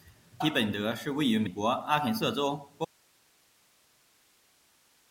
皮本德是位于美国阿肯色州波